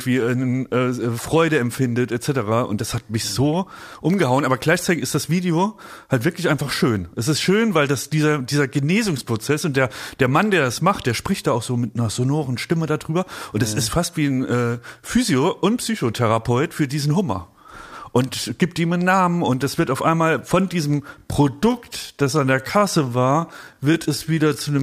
irgendwie einen, äh, äh, Freude empfindet, etc. Und das hat mich so umgehauen. Aber gleichzeitig ist das Video halt wirklich einfach schön. Es ist schön, weil das dieser, dieser Genesungsprozess und der, der Mann, der das macht, der spricht da auch so mit einer sonoren Stimme darüber. Und das ja. ist fast wie ein äh, Physio- und Psychotherapeut für diesen Hummer und gibt ihm einen Namen und es wird auf einmal von diesem Produkt, das an der Kasse war, wird es wieder zu